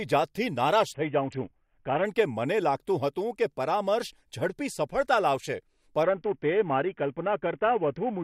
જાતથી નારાજ થઈ જાઉં છું કારણ કે મને લાગતું હતું કે પરામર્શ ઝડપી સફળતા લાવશે, પરંતુ તે મારી કલ્પના કરતાં વધુ